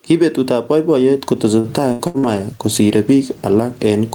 Kibetut ab boiboyet kotesetai Gormahia kosirei bik. alak eng